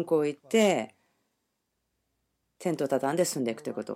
句を言ってテントを畳んで住んでいくということ